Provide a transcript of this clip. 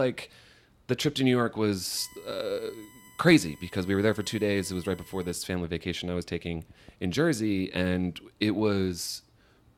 like the trip to New York was. Uh, crazy because we were there for two days it was right before this family vacation i was taking in jersey and it was